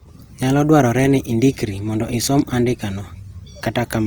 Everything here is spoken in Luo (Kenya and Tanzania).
Nyalo dwarore ni indikri mondo isom andika no kata